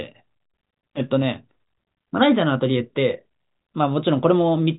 で、えっとね、まあライザのアトリエって、まあもちろんこれも3